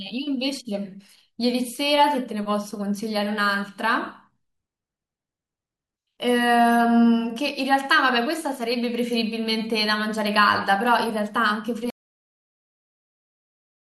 Io invece ieri sera, se te ne posso consigliare un'altra, Ehm, che in realtà, vabbè, questa sarebbe preferibilmente da mangiare calda, però in realtà anche fredda